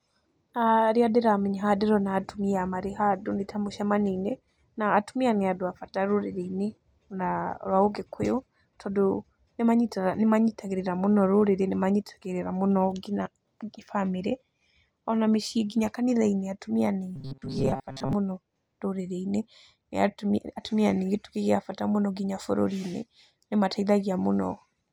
Arĩa ndĩramenya haha ndĩrona atumia marĩ handũ nĩ ta mũcemanio-inĩ, na atumia nĩ andũ a bata rũrĩrĩ-inĩ rwa ũgĩkũyũ, tondũ nĩ manyitagĩrĩra mũno rũrĩrĩ, nĩ manyitagĩrĩrĩra mũno nginya bamĩrĩ ona mĩciĩ, nginya kanitha-inĩ. Atumia nĩ kĩtugĩ gĩa bata mũno mũtũrĩre-inĩ, atumia nĩ gĩtugĩ gĩa bata mũno nginya bũrũri-inĩ nĩ mateithagia mũno.